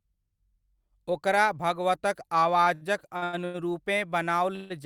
ओकरा भगवतक आवाजक अनुरूपेँ बनाओल